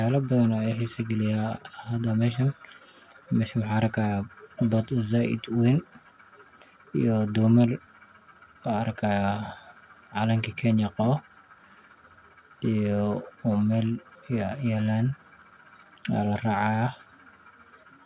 badan i xiisa geliya, waxaan u jeedaa baad weyn iyo dhir, oo calanka Kenya qabo, meel fiican yaalla oo la raacayo.